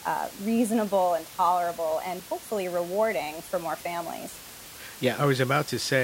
uh, reasonable and tolerable and hopefully rewarding for more families. Yeah, I was about to say,